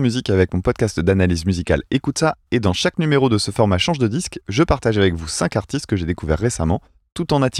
musique avec mon podcast d'analyse musicale Écoute ça et dans chaque numéro de ce format Change de disque, je partage avec vous 5 artistes que j'ai découverts récemment tout en attirant